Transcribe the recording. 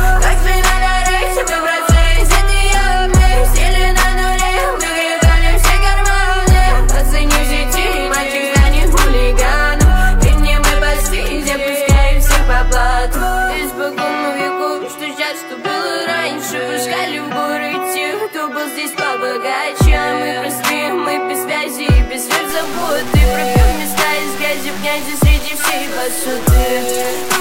Как же на нарейсе мы в разрезе неявные Сели на нуле, выгребали все гормоны Пацаны в сети, мальчик станет хулиганом И не мы пасти, запускаем все по блату Из бакума веку, что сейчас, что было раньше Пускали в горы тех, кто был здесь побогаче всей высоты